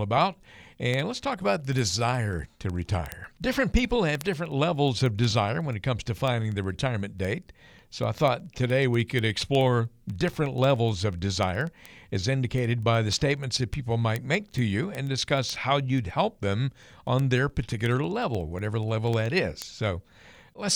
about. And let's talk about the desire to retire. Different people have different levels of desire when it comes to finding the retirement date. So I thought today we could explore different levels of desire as indicated by the statements that people might make to you and discuss how you'd help them on their particular level, whatever level that is. So let's